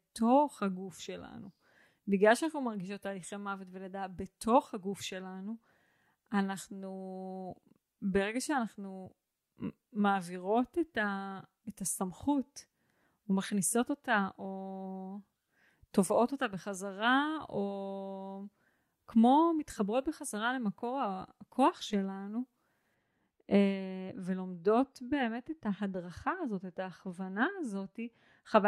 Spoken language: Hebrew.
בתוך הגוף שלנו, בגלל שאנחנו מרגישות תהליכי מוות ולידה בתוך הגוף שלנו, אנחנו, ברגע שאנחנו מעבירות את, ה, את הסמכות ומכניסות אותה או תובעות אותה בחזרה או כמו מתחברות בחזרה למקור הכוח שלנו אה, ולומדות באמת את ההדרכה הזאת, את ההכוונה הזאת, חוויית